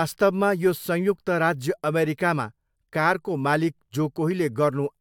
वास्तवमा, यो संयुक्त राज्य अमेरिकामा कारको मालिक जो कोहीले गर्नु